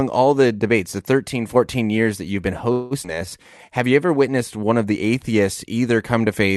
all the debates, the 13, 14 years that you've been hosting this, have you ever witnessed one of the atheists either come to faith